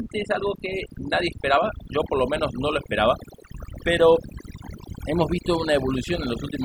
es algo que nadie esperaba. Yo por lo menos no lo esperaba. Pero hemos visto una evolución en los últimos